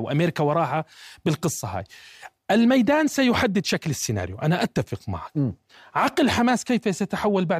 وأمريكا وراها بالقصة هاي الميدان سيحدد شكل السيناريو أنا أتفق معك م. عقل حماس كيف سيتحول بعد